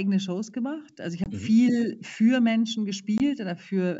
eigene Shows gemacht. Also ich habe mhm. viel für Menschen gespielt oder für,